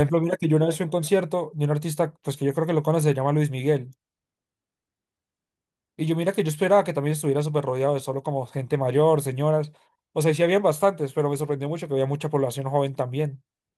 ejemplo, mira que yo una vez fui a un concierto de un artista, pues que yo creo que lo conoce, se llama Luis Miguel. Y yo mira que yo esperaba que también estuviera súper rodeado de solo como gente mayor, señoras. O sea, sí habían bastantes, pero me sorprendió mucho que había mucha población joven también.